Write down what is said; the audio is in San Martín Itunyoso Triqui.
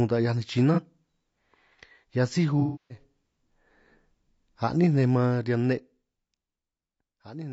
ta 'hiaj nej chinánj, hiaj sij a'nín nej man riñan nne anín nej